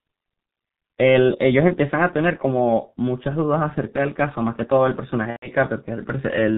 el- ellos empiezan a tener como muchas dudas acerca del caso, más que todo el personaje DiCaprio, que es el, perse- el